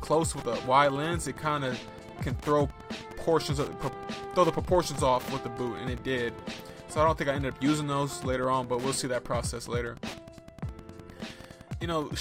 close with a wide lens, it kind of can throw proportions of pro throw the proportions off with the boot, and it did. So I don't think I ended up using those later on, but we'll see that process later. You know,